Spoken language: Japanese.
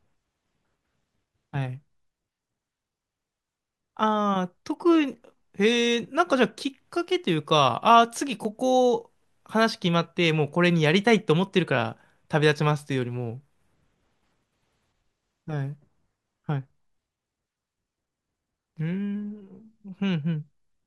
はい。ああ、特に、へえ、なんかじゃあきっかけというか、ああ、次ここ話決まって、もうこれにやりたいと思ってるから旅立ちますというよりも、はい、はい。うーん、ふんふん、